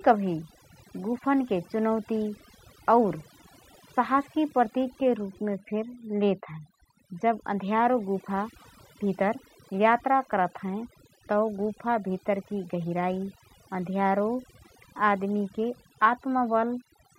कबही गुफनके चुनौती और साहसकी प्रतीकके रुपमे फिर लेतहएँ । जब अँध्यारो गुफा भितर यात्रा करत हएँ, तओ गुफा भितरकी गहिराइ, अँध्यारो आदमीके आत्मबल,